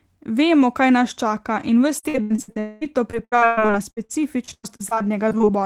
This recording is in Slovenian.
Vemo, kaj nas čaka, in ves teden se temeljito pripravljamo na specifičnost zadnjega dvoboja.